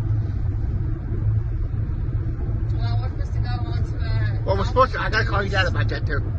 well, we're supposed to, I gotta call you dad about that too.